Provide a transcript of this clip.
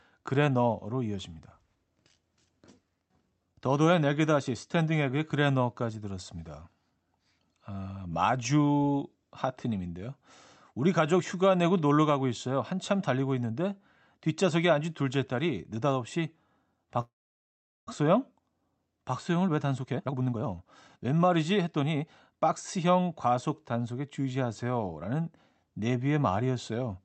그래 너로 이어집니다. 더더의 4개 다시 스탠딩 에그의 그래 너까지 들었습니다. 아, 마주 하트님인데요. 우리 가족 휴가 내고 놀러 가고 있어요. 한참 달리고 있는데 뒷좌석에 앉은 둘째 딸이 느닷없이 박소영? 박소영을 왜 단속해? 라고 묻는 거예요. 웬 말이지? 했더니 박스형 과속 단속에 주의하세요. 라는 내비의 말이었어요.